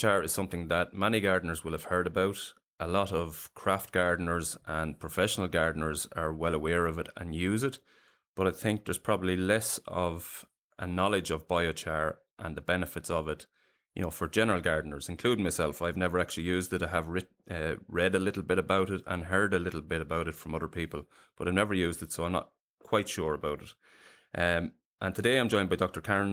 is something that many gardeners will have heard about. A lot of craft gardeners and professional gardeners are well aware of it and use it, but I think there's probably less of a knowledge of biochar and the benefits of it you know, for general gardeners, including myself, I've never actually used it. I have uh, read a little bit about it and heard a little bit about it from other people, but I've never used it, so I'm not quite sure about it. Um, and today I'm joined by Dr. Karen